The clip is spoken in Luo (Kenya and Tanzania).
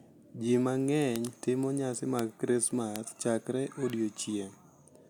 Ji mang’eny timo nyasi mag Krismas chakore e odiechieng’